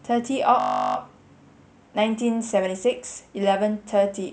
thirty Aug nineteen seventy six eleven thirty